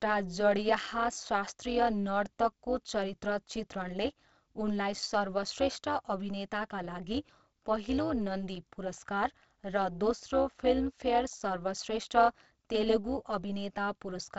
जँड्याहा शास्त्रीय नर्तकको चरित्रचित्रणले उनलाई सर्वश्रेष्ठ अभिनेताका लागि पहिलो नन्दी पुरस्कार र दोस्रो फिल्मफेयर सर्वश्रेष्ठ तेलुगु अभिनेता पुरस्कार